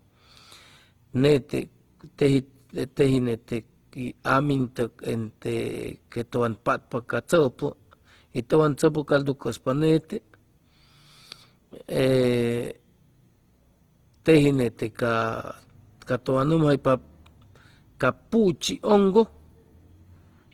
nete teji teji nete amintʉg ente que tʉwan patpa ca tzʉpʉ y tʉwan tzʉpʉ caldu cʉzpa nete ee teji nete ca ca tʉwan nʉmjaypap ca puchi hongo